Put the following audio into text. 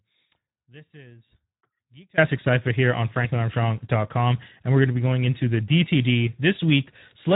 geektastic cipher here on franklinarmstrong.com and we're going to be going into the dtd this week